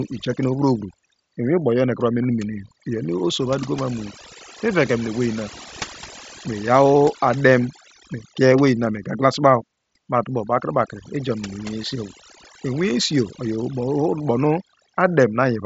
ijaken oweyo inwiboyo ekru envamene nu men who iyonu oso ovu dukomanu miv ekien awey wa migaglasbaw bakrebaw egaglsbaw ma tubo bakre bakre ejamun inwo esiova inwi esio oyo ubonu atem nayi